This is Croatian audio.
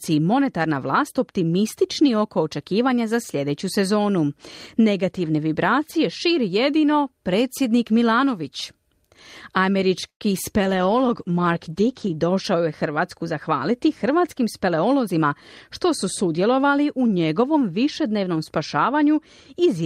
i monetarna vlast optimistični oko očekivanja za sljedeću sezonu. Negativne vibracije širi jedino predsjednik Milanović. Američki speleolog Mark Dickey došao je Hrvatsku zahvaliti hrvatskim speleolozima što su sudjelovali u njegovom višednevnom spašavanju iz